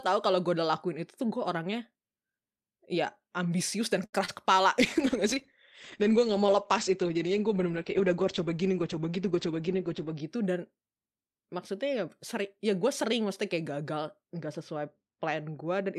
tahu kalau gue udah lakuin itu tuh gue orangnya ya ambisius dan keras kepala gitu gak sih dan gue nggak mau lepas itu jadinya gue bener-bener kayak ya udah gue coba gini gue coba gitu gue coba gini gue coba gitu dan maksudnya ya sering ya gue sering maksudnya kayak gagal nggak sesuai plan gue dan itu bikin